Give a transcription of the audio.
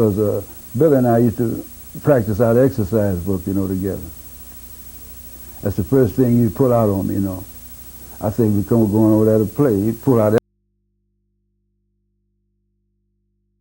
Because uh, Billy and I used to practice our exercise book, you know, together. That's the first thing you pull out on me, you know. I say we come going over there to play. You pull out